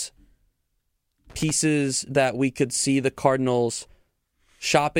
pieces that we could see the Cardinals shopping